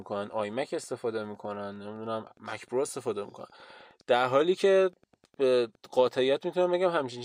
میکنن مک استفاده میکنن نمیدونم مک برو استفاده میکنن در حالی که به قاطعیت میتونم بگم همچین